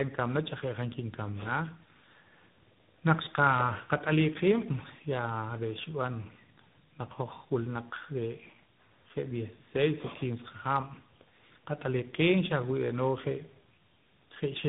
reh nakamana chaje' han kinkamana naq xqat'alii qiib' ya xib'an naq hoj wila naq je' 16 o 15 qahaab' qat'alii qiib' xah wii' reh novios je' ixib'